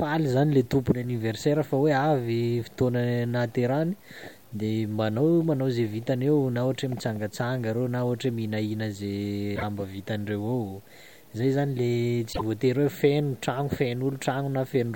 faly zany le tompon'ny anniversaire fa hoe avy fotoana nahaterahany de manao- manao zay vitany eo na ohatry hoe mitsangatsanga reo na ohatry hoe mihinahina zay raha mba vitandreo ao, zay zany le voatery hoe feno ny tragno feno olo tragno, na feno